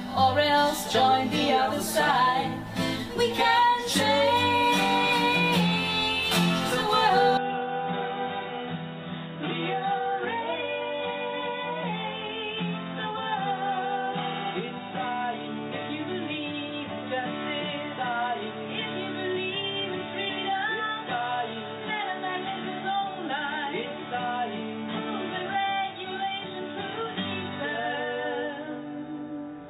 or else join the other side? we can change.